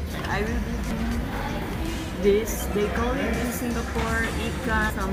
I will be this. They call it in Singapore ikan asam